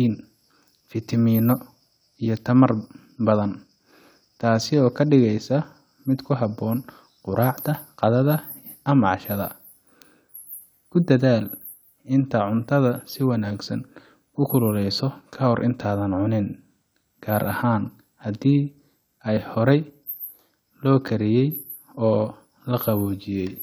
fiitamiino, iyo tamar badan, taas oo ka dhigaysa mid ku habboon quraacda, qadada, ama cashada. Ku dadaal inaad cuntada si wanaagsan u kululeyso kahor intaadan cunin, gaar ahaan haddii ay horay loo kariyey oo la qaboojiyey.